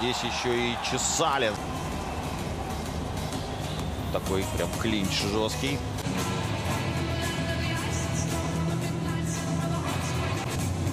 здесь еще и Чесалин. Такой прям клинч жесткий.